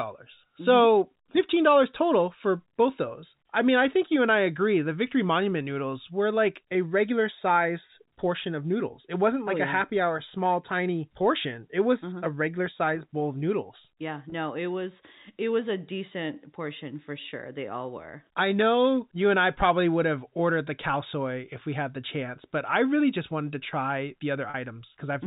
dollars mm-hmm. so $15 total for both those. I mean, I think you and I agree the Victory Monument noodles were like a regular sized portion of noodles. It wasn't oh, like oh, yeah. a happy hour small tiny portion. It was mm-hmm. a regular sized bowl of noodles. Yeah, no, it was it was a decent portion for sure. They all were. I know you and I probably would have ordered the khao soi if we had the chance, but I really just wanted to try the other items because I've mm-hmm.